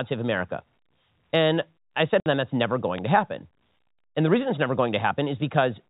Save America. And I said them, that's never going to happen. And the reason it's never going to happen is because